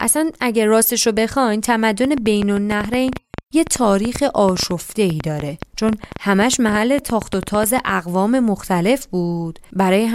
اصلا اگر راستش رو بخواین تمدن بین و نهرین یه تاریخ آشفته ای داره چون همش محل تاخت و تاز اقوام مختلف بود برای